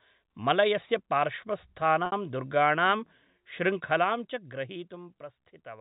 मलयस्य पार्श्वस्थानां दुर्गाणां श्रृङ्खलां च ग्रहीतुं प्रस्थितवान्।